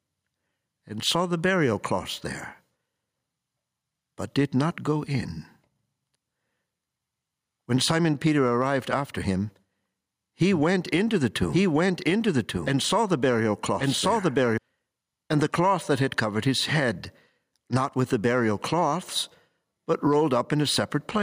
and saw the burial cloths there, but did not go in. When Simon Peter arrived after him, he went into the tomb and saw the burial cloths there, and the cloth that had covered his head, not with the burial cloths, but rolled up in a separate